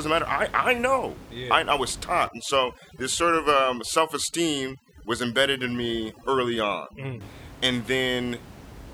doesn't matter. I I know. Yeah. I, I was taught, and so this sort of um, self esteem was embedded in me early on, mm. and then